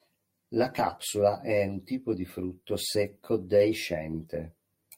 La capsula è un tipo di frutto secco deiscente.